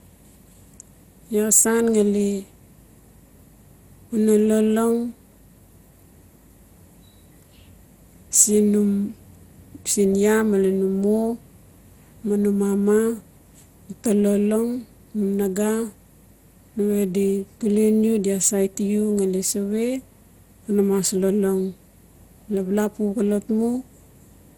iaa sangali una lolong siin num siin iaa malen num mo ma num mama uta lolong num naga nawe di tulen u di asaiti u ngali sawe una mas lolong. Bala pu xolot mu